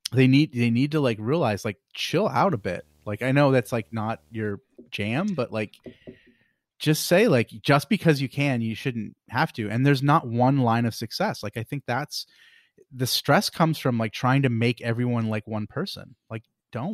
they need they need to like realize like chill out a bit like i know that's like not your jam but like just say like just because you can you shouldn't have to and there's not one line of success like i think that's the stress comes from like trying to make everyone like one person. Like, don't.